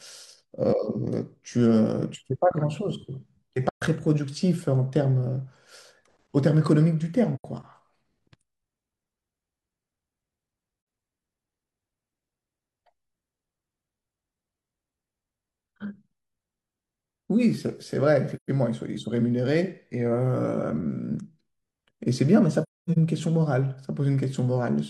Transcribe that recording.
euh, tu ne tu fais pas grand-chose, quoi. Tu n'es pas très productif en termes, euh, au terme économique du terme, quoi. Oui, c'est c'est vrai, effectivement, ils sont, ils sont rémunérés. Et, euh, Et c'est bien, mais ça pose un- une question morale. Ça pose une question morale